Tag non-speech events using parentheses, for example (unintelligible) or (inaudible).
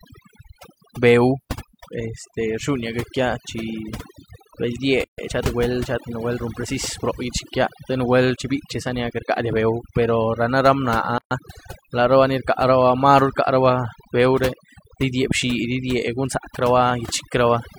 (hesitation) beu, este, rzhunyia gyiec´ia bel idié chi cháh tïé gwuel (unintelligible) nugwuel run precizy bró ichgyiec´ia, té nugwuel chi bichizaní queity rcadia beu, pero rana ra mna áh laruba ni rcaraba, marú ni rcaraba beu re té idié bxidy idié, gun´zac´raba gyiech´gyiec´raba